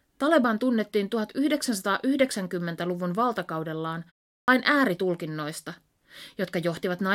Taleban tunnettiin 1990-luvun valtakaudellaan lain ääritulkinnoista, jotka johtivat